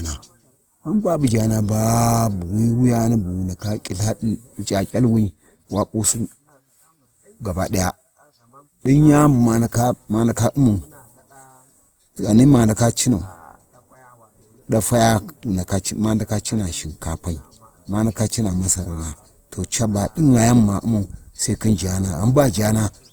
ghan babu jana, babu wi yani bu wu ndaka ƙiltha ɗi C’aC’alwi wa p’usi caɗi gabaɗaya ɗin yani bu ma ndaka ma U’mma, ghani ma ndaka cinau ɗafaya, ma ndaka cina shinkafai, ma ndaka cina masarana to caba ɗin yani bu ma ndaka U’mma Sai khin jana ghun ba jana